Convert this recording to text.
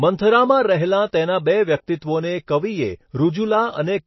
મંથરામાં રહેલાં તેનાં બે વ્યક્તિત્વોને કવિએ ઋજુલા અને